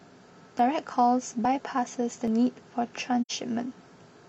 direct calls bypasses the need for transshipment